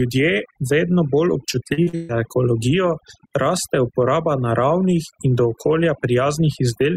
ljudje vedno bolj občutljivi za ekologijo, raste uporaba naravnih in do okolja prijaznih izdelkov